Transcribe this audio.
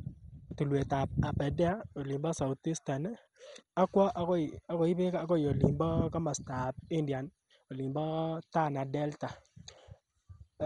Tulwet ab Abedea ilimbo South Eastern ii akwo akoib beek agoi komostab Indian olimbo Tana delta,